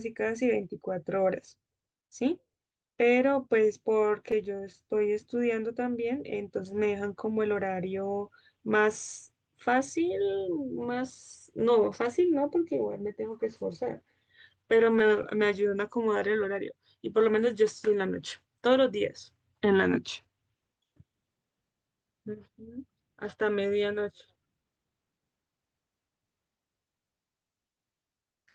casi 24 horas, ¿sí? Pero pues porque yo estoy estudiando también, entonces me dejan como el horario más fácil, más, no, fácil no, porque igual me tengo que esforzar, pero me, me ayudan a acomodar el horario. Y por lo menos yo estoy en la noche, todos los días, en la noche. Ujú. Hasta medianoche.